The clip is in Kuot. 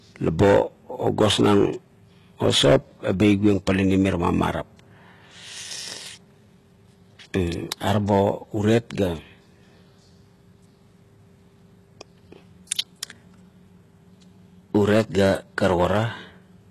la ba ogosnang o sop eba igoieng palanim irama marap. Arabo uriet ga uriet ga karuk ara.